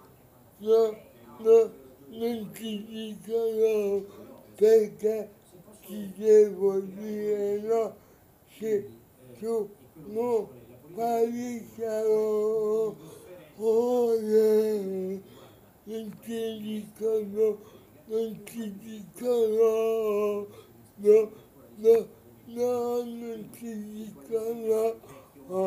no, no, non ti dicono perché ci devo dire no se sono parecchio ore, non ti dicono, non ti dicono, no, no, no, non ti dicono, no,